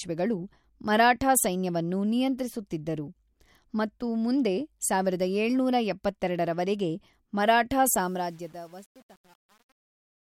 ಪೇಶ್ವೆಗಳು ಮರಾಠಾ ಸೈನ್ಯವನ್ನು ನಿಯಂತ್ರಿಸುತ್ತಿದ್ದರು ಮತ್ತು ಮುಂದೆ ಸಾವಿರದ ಏಳುನೂರ ಎಪ್ಪತ್ತೆರಡರವರೆಗೆ ಮರಾಠಾ ಸಾಮ್ರಾಜ್ಯದ ವಸ್ತುತಃ ಆಡಳಿತಗಾರರಾಗಿದ್ದರು.